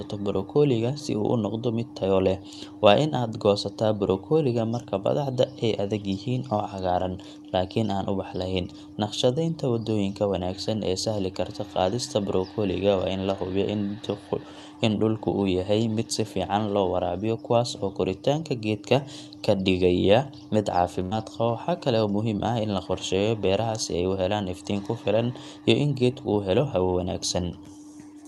brokolliga si uu u noqdo mid tayo leh. Waa in aad goosataa brokolliga marka madaxda ay adag yihiin oo cagaaran, laakiin aan ubax lahayn. Nakhshadeynta waddooyinka wanaagsan ee sahli karta qaadista brokolliga waa in la hubiyo in dhulku uu yahay mid si fiican loo waraabiyo, kuwaas oo koritaanka geedka ka dhigaya mid caafimaad qaba. Waxa kale oo muhiim ah in la qorsheeyo beeraha si ay u helaan iftiin ku filan iyo in geedku uu helo hawo wanaagsan.